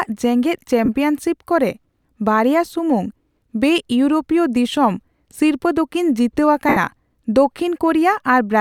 ᱡᱮᱜᱮᱫ ᱪᱟᱢᱯᱤᱭᱟᱱᱥᱤᱯ ᱠᱚᱨᱮ, ᱵᱟᱨᱭᱟ ᱥᱩᱢᱩᱝ ᱵᱮᱼᱤᱭᱩᱨᱳᱯᱤᱭᱚ ᱫᱤᱥᱚᱢ ᱥᱤᱨᱯᱟᱹ ᱫᱚᱠᱤᱱ ᱡᱤᱛᱟᱹᱣ ᱟᱠᱟᱱᱟᱺ ᱫᱟᱹᱠᱷᱤᱱ ᱠᱳᱨᱤᱭᱟ ᱟᱨ